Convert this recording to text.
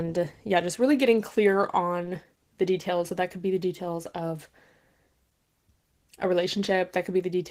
yeah, just really getting clear on the details. So that could be the details of a relationship, that could be the details